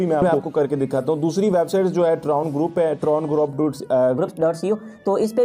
भी मैं आपको करके दिखाता हूँ दूसरी वेबसाइट जो है ट्रॉन ग्रुप है Tron group group dot C तो इस पर